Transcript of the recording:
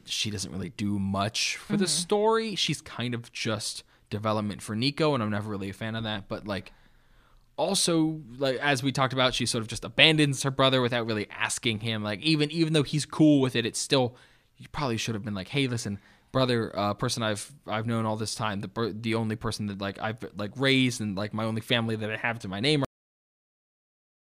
she doesn't really do much for mm-hmm. the story. She's kind of just development for Nico, and I'm never really a fan of that. But like also like as we talked about she sort of just abandons her brother without really asking him like even even though he's cool with it it's still you probably should have been like hey listen brother uh, person i've i've known all this time the the only person that like i've like raised and like my only family that i have to my name i'ma